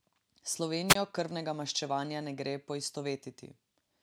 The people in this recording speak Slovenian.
S Slovenijo krvnega maščevanja ne gre poistovetiti.